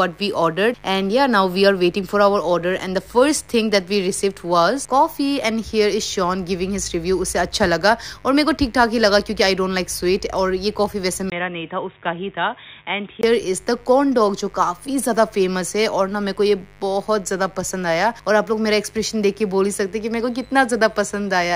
what we order and yeah now we are waiting for our order and the first thing that we received was coffee and here is Shawn giving his review उसे अच्छा लगा और मेरे को ठीक ठाक ही लगा क्योंकि आई डोंट लाइक स्वीट और ये कॉफ़ी वैसे मेरा नहीं था उसका ही था and here is the corn dog जो काफ़ी ज़्यादा फेमस है और ना मेरे को ये बहुत ज़्यादा पसंद आया और आप लोग मेरा एक्सप्रेशन देख के बोल ही सकते कि मेरे को कितना ज़्यादा पसंद आया